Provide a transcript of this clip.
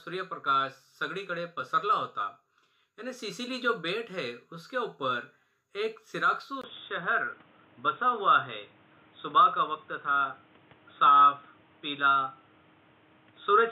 सूर्यप्रकाश सगळीकडे पसरला होता यानी सिसिली जो बेट है उसके ऊपर एक सिराक्सु शहर बसा हुआ है सुबह का वक्त था साफ पीला सूरज